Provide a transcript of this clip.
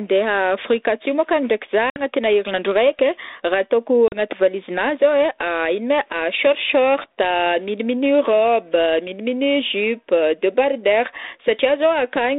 andeha Afrique atsimo akagny ndraiky zah agnatina herin'andro raiky ai, raha ataoko agnaty valisenahy zao ai, ino mai: short short a, mini mini robe, mini mini jupe, débardeur satria zao akagny